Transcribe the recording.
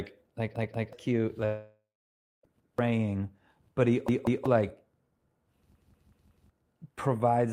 like like oh that's cute, like praying, but he also like provides